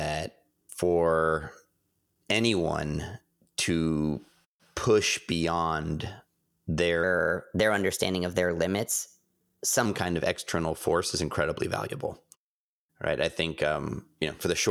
that for anyone to push beyond their their understanding of their limits some kind of external force is incredibly valuable right i think um, you know for the short